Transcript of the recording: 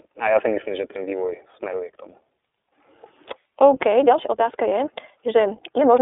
A ja si myslím, že ten vývoj smeruje k tomu. OK, ďalšia otázka je, že je možné